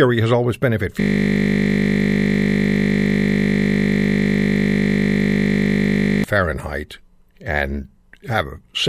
theory has always been if it Fahrenheit and have a